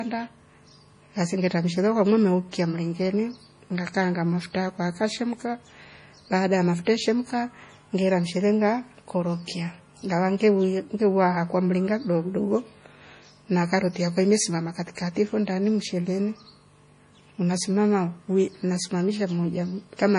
ngaanda. ngeseketa mshele uvo wamengeukia mlengeni nganga mafuta akwa yakachemka baada ya mafuta chemka ngera mshiringa korokia ngawa nkemie nkeua hakuwa mringa kidoko dovo na karoti yako imesimama katikati uku ndani mcheleni ngasimama wei nasimama mmoja mmh kama